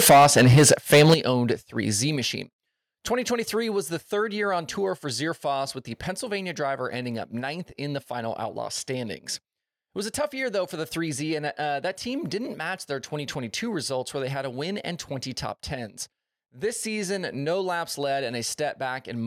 Zearfoss and his family owned 3Z machine. 2023 was the third year on tour for Zearfoss, with the Pennsylvania driver ending up ninth in the final Outlaw standings. It was a tough year, though, for the 3Z, and uh, that team didn't match their 2022 results, where they had a win and 20 top 10s. This season, no laps led and a step back in